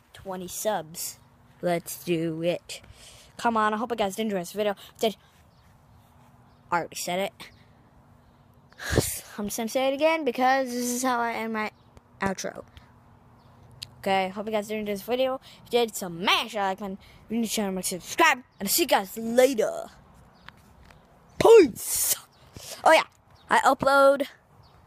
20 subs. Let's do it. Come on, I hope you guys did enjoy this video. Did I already said it? I'm just gonna say it again because this is how I end my outro. Okay, hope you guys enjoyed this video. If you did, smash that like button, new channel, make sure subscribe, and I'll see you guys later. Peace! Oh yeah, I upload